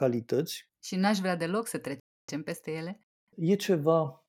calități... Și n-aș vrea deloc să trecem peste ele. E ceva